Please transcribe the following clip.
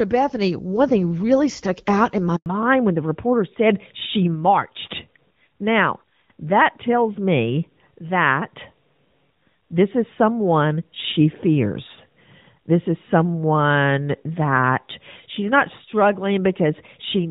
Bethany, one thing really stuck out in my mind when the reporter said she marched. Now, that tells me that this is someone she fears. This is someone that she's not struggling because she